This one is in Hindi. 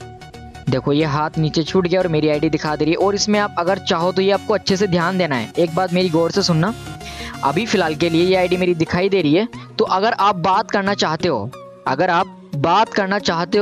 देखो ये हाथ नीचे छूट गया और मेरी आईडी दिखा दे रही है और इसमें आप अगर चाहो तो ये आपको अच्छे से ध्यान देना है एक बात मेरी गौर से सुनना अभी फिलहाल के लिए ये आईडी मेरी दिखाई दे रही है तो अगर आप बात करना चाहते हो अगर आप बात करना चाहते